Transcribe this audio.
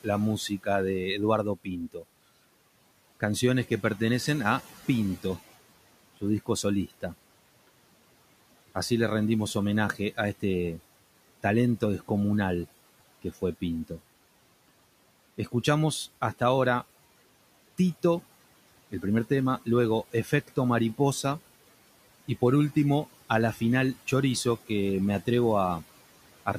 la música de Eduardo Pinto. Canciones que pertenecen a Pinto, su disco solista. Así le rendimos homenaje a este talento descomunal que fue Pinto. Escuchamos hasta ahora Tito, el primer tema, luego Efecto Mariposa y por último a la final Chorizo, que me atrevo a,